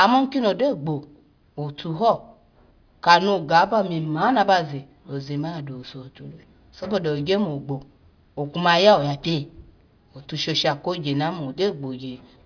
ama kino gyo gbo otuho kano ga aba me me nabaze, oze ma oya dotu ose lo so boda ogya mo gbo okuma ya oya dotu ose lo so boda ogya mo gbo okuma ya oya pia otushasha kogya na